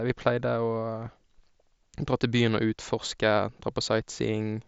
Vi pleide å dra til byen og utforske, dra på sightseeing,